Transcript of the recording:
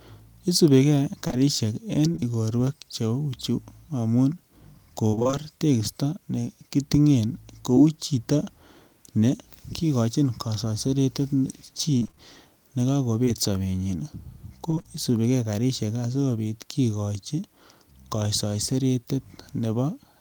Isubi ke karisiek en igorwek cheu chu ko amun kobor tekisto ne kitingen kou chito nekigochin kasaiseretet chi ne kakobet sobenyin. Ko isubike karisiek asigopit kikochi kasoiseretet nebo